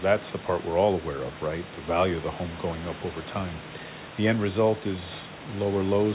that's the part we're all aware of right the value of the home going up over time the end result is lower lows